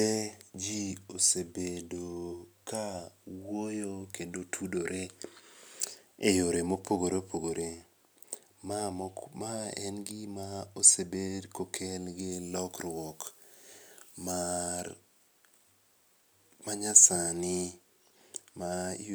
jii osebedo ka wuoyo kendo tudore e yore mopogore opogore. Ma en gima osebed kokel gi lokruok mar manyasani maiyudo